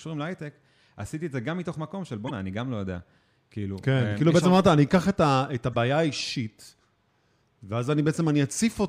שקשורים להייטק, עשיתי את זה גם מתוך מקום של בואנה, אני גם לא יודע. כאילו... כן, כאילו בעצם אמרת, אני אקח את, ה, את הבעיה האישית, ואז אני בעצם, אני אציף